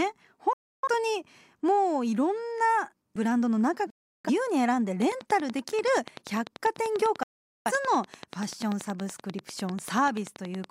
本当にもういろんなブランドの中由に選んでレンタルできる百貨店業界のファッションサブスクリプションサービスという